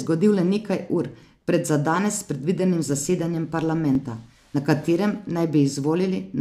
zgodil le nekaj ur pred za danes predvidenim zasedanjem parlamenta, na katerem naj bi izvolili